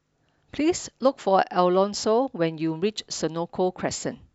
please look for Alonso when you reach Senoko Crescent